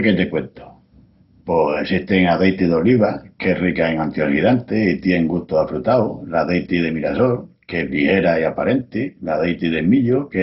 que te cuentu... pos essesti l'azeiti d'oliva, qu'es rica en antiossidantis i tien gustu afrutau, l'azeiti de mirassol, qu'es ligera i aparenti, l'azeiti de millu, qu'es